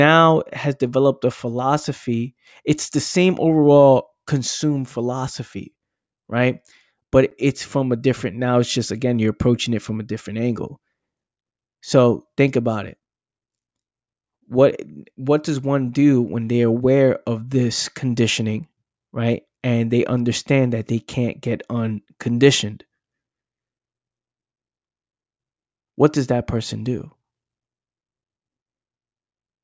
now has developed a philosophy. It's the same overall consume philosophy, right? But it's from a different now. It's just again you're approaching it from a different angle so think about it. What what does one do when they're aware of this conditioning, right? And they understand that they can't get unconditioned. What does that person do?